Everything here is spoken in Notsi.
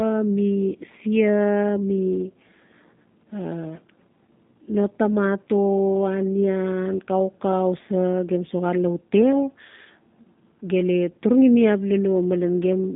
mi sai mi no tomato anian kaukau sa gem soxa lauteg gem laa turugi mi abia no